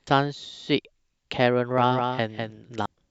Sunsweet Carrera and Laneige